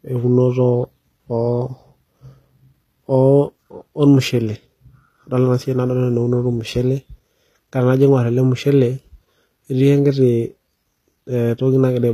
eunoto oo ormushele. Tenadol ena siai nadol eunoto ormushele, kake tenajo aingorr ele mushele, etii enkiti toki nakira